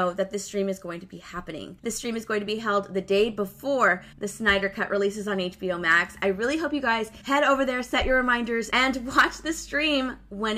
that this stream is going to be happening. This stream is going to be held the day before the Snyder Cut releases on HBO Max. I really hope you guys head over there, set your reminders, and watch the stream when